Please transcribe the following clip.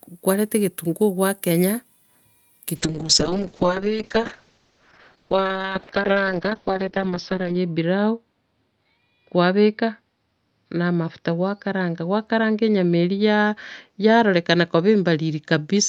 kwareta egetunguo gwakenya, kitungu saumu, kwabeka, gwakaranga, kwareta amasala ye epilau, kwabeka, na amafuta, gwakaranga, gwakaranga enyama eria yarorekana koba embariri kabisa